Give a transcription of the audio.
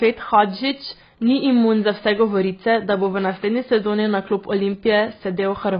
Hadžić ni imun za vse govorice, da bo v naslednji sezoni na klop Olimpije sedel